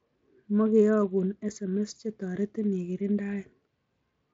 Makeokun SMS che toritin ikirindae